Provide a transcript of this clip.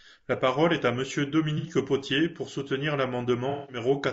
La parole est à Monsieur Dominique Potier, pour soutenir l’amendement numéro